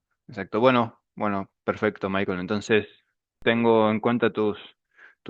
exacto. Bueno, bueno, perfecto, Michael. Entonces, tengo en cuenta tus,